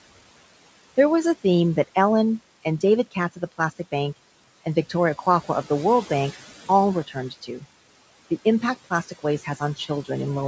there was a theme that ellen and david katz of the plastic bank and victoria kwakwa of the world bank all returned to the impact plastic waste has on children in low